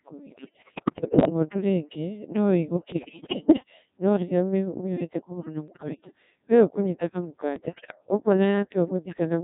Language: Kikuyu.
mĩkuĩre. Tondũ ng'ondu rĩngĩ no ĩgũkĩrie ihenya no rĩrĩa ũmĩohete kũgũrũ na kamũkanda, we ũkũnyita kamũkanada. Ũguo ona yatua gũthiĩ kana